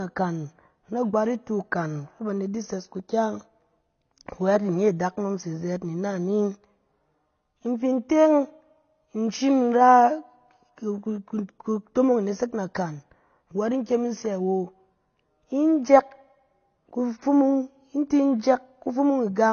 na kan, na gat itu kan fɛ banet di sɛs kukyang. Wɛt inye adakunom se zɛɛt ni in nan in. In fin teng, in shim in ra ku-ku-kutomong na kan, wat in kyem in sɛ awo. In jɛk kufumung, in tin jɛk igang